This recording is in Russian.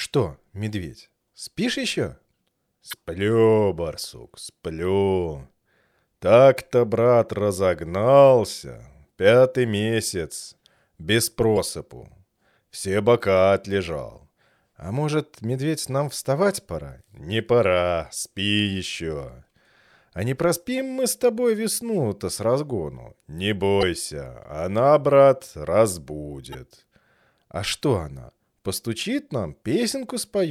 «Что, медведь, спишь еще?» «Сплю, барсук, сплю. Так-то, брат, разогнался. Пятый месяц, без просыпу. Все бока отлежал. А может, медведь, нам вставать пора? Не пора, спи еще. А не проспим мы с тобой весну-то с разгону? Не бойся, она, брат, разбудит. А что она? Постучит нам, песенку споет.